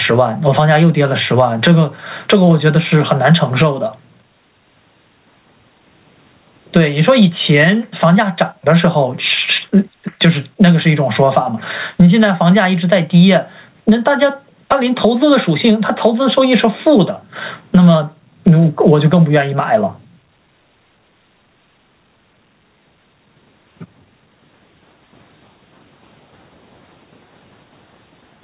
十万，我房价又跌了十万，这个这个我觉得是很难承受的。对，你说以前房价涨的时候是，就是那个是一种说法嘛。你现在房价一直在跌，那大家它连投资的属性，它投资收益是负的，那么嗯我就更不愿意买了